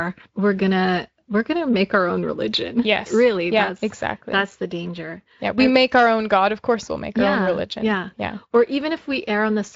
we're going to we're going to make our own religion. Yes. Really. Yeah, that's, exactly. That's the danger. Yeah. We make our own God. Of course, we'll make our yeah, own religion. Yeah. Yeah. Or even if we err on the